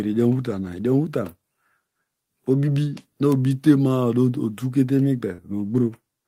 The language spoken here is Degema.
idiomvutana idiomvutam obibi nu obiytema a odute imigber nu ogbro